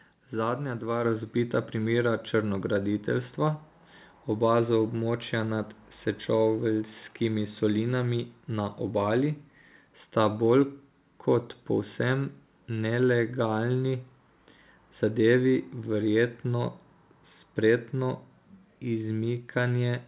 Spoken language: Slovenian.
Zadnja dva razvpita primera črnograditeljstva, oba z območja nad Sečoveljskimi solinami na Obali, sta bolj kot povsem nelegalni zadevi verjetno spretno izmikanje